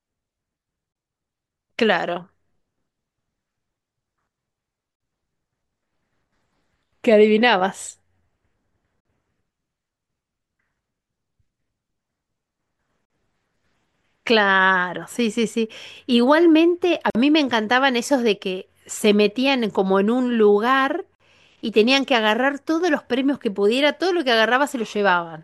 claro, que adivinabas. Claro, sí, sí, sí. Igualmente, a mí me encantaban esos de que se metían como en un lugar y tenían que agarrar todos los premios que pudiera, todo lo que agarraba se lo llevaban.